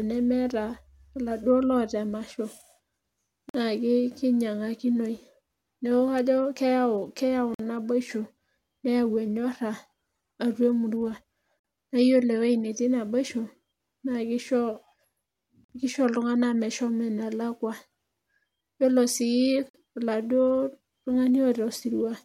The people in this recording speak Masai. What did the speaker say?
tenemeetaa iladuoo laata emasho naa keinyang'akinoi ,neeku kajo keyau naboishoi neyau enyorra atua emurua, naa iyoli ewei netii naboisho naa keisho iltung'anak meshomo enelakua, iyolo sii iladuoo tung'ani oota osirwa